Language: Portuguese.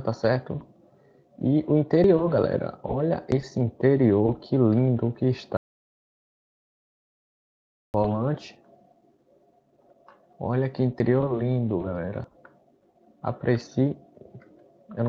tá certo? E o interior, galera. Olha esse interior, que lindo que está. Volante, Olha que trio lindo, galera. Aprecie. Eu não